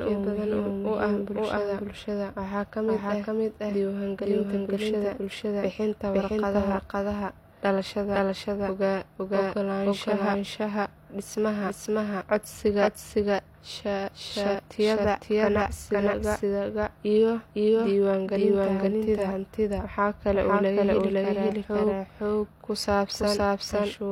badan oo muhiim u ah bulshada. Waxaa ka mid ah diiwaangelinta dhalashada, bixinta waraaqaha dhalashada, oggolaanshaha dhismaha, codsiga shatiyada ganacsiga iyo diiwaangelinta hantida. Waxa kale oo laga heli karaa xog ku saabsan